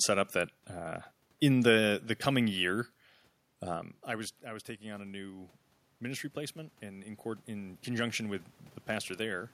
set up that uh, in the the coming year, um, I was I was taking on a new ministry placement, and in court in conjunction with the pastor there,